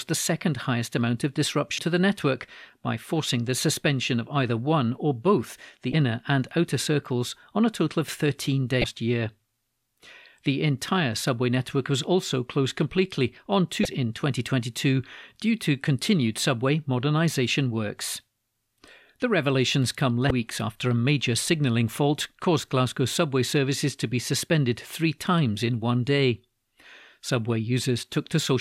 the second highest amount of disruption to the network by forcing the suspension of either one or both the inner and outer circles on a total of 13 days last year. The entire subway network was also closed completely on two in 2022 due to continued subway modernisation works. The revelations come less weeks after a major signalling fault caused Glasgow subway services to be suspended three times in one day. Subway users took to social